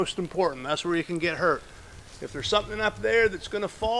most important. That's where you can get hurt. If there's something up there that's going to fall,